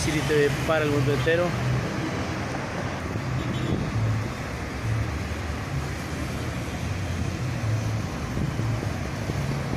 para el mundo entero.